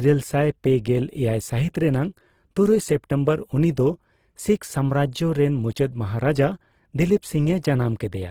ᱥᱟᱭ ᱯᱮᱜᱮᱞ ᱮᱭᱟᱭ ᱥᱟᱹᱦᱤᱛ ᱨᱮᱱᱟᱜ ᱛᱩᱨᱩᱭ ᱥᱮᱯᱴᱮᱢᱵᱚᱨ ᱩᱱᱤ ᱫᱚ ᱥᱤᱠᱷ ᱥᱟᱢᱨᱟᱡᱽ ᱨᱮᱱ ᱢᱩᱪᱟᱹᱫ ᱢᱟᱦᱟᱨᱟᱡᱟ ᱫᱤᱞᱤᱯ ᱥᱤᱝᱼᱮ ᱡᱟᱱᱟᱢ ᱠᱮᱫᱮᱭᱟ